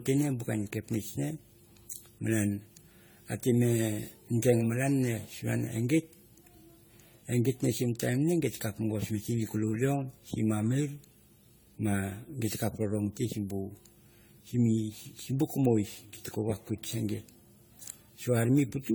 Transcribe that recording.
bu kain git kapnitch note malan at tem no pen malan nge en git, en oit sime time nge mongos veritiri keleon leong sim mi tirir ma lait no rong sim bu kommlo' git te vakwik seng git so are mu put tu